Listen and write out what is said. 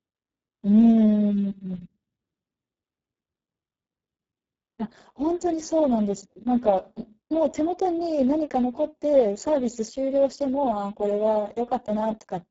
うーん。いや、本当にそうなんです。なんか、もう手元に何か残って、サービス終了しても、あー、これは良かったなとかっ